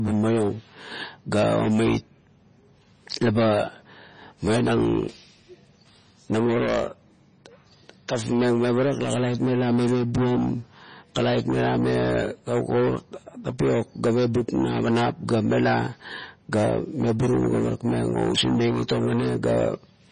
ba maiom ga omit la ba maionang la namo tafameng me prak la kalit mela me pubuom, kalait mela ma kaukau, tapiok ga pebup navanap ga mela ga meburung ga pavameng o usingmeng it me ngane.